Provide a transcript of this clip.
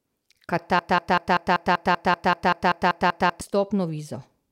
Katar izstopno vizo ...